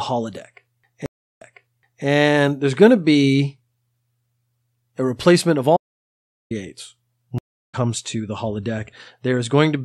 holodeck. And there's going to be a replacement of all aids when comes to the holodeck. There is going to